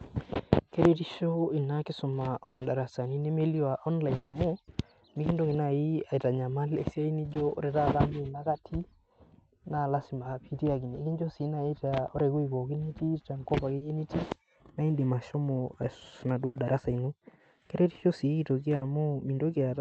Keretisho ina darasa nemelio oondarsani amu, mikintoki naaji aitanyamal esiai nijo aore taata amu ene ake atii, naa lasima ake pee eitii ine. Ekincho sii naaji metaa ore eweji pookin nitii tenkop na indim ashomo enaduo darasa ino .Keretisho sii aitoki amu mintoki